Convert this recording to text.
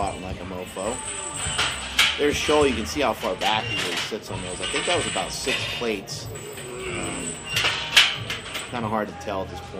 like a mofo. There's Shoal. You can see how far back he really sits on those. I think that was about six plates. Um, kind of hard to tell at this